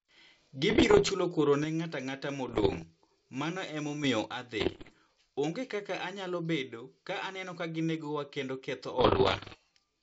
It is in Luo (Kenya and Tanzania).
Gibiro chulo kuor ne ng'ato ang'ata modong', mano emomiyo adhi... onge kaka anyalo bedo ka aneno ka ginegowa kendo ketho odwa.